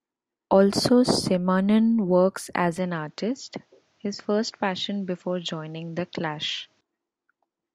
Also, Simonon works as an artist - his first passion before joining the Clash.